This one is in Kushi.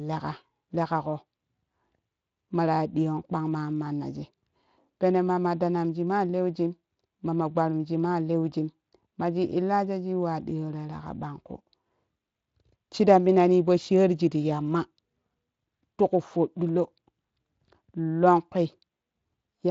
leƙa leƙaƙo ma ta ya ɗiyoon kpang maan mannaji pene mama denamji ma leujim mama gbarumji ma leujim maji illaa shaji yuwaaɗiyoo tere ka ɓang ƙu shi ta minani poshaariji ti yamma ti ku foɗɗulo longkwi